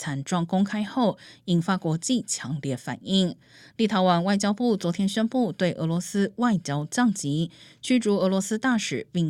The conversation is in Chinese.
惨状公开后，引发国际强烈反应。立陶宛外交部昨天宣布，对俄罗斯外交降级，驱逐俄罗斯大使，并